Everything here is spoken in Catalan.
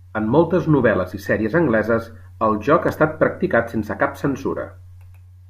En moltes novel·les i sèries angleses, el joc ha estat practicat sense cap censura.